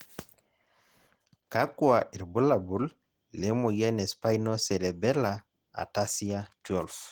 kakua irbulabol le moyian e Spinocerebellar ataxia 12?